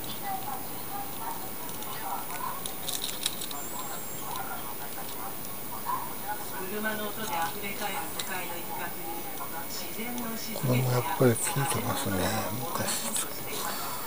これもやっぱりついてますね昔